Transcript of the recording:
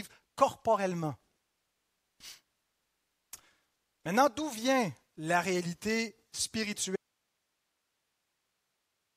corporellement. Maintenant, d'où vient la réalité spirituel comprend